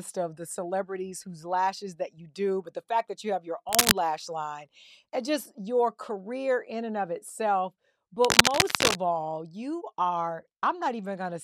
of the celebrities whose lashes that you do, but the fact that you have your own lash line and just your career in and of itself. But most of all, you are, I'm not even going to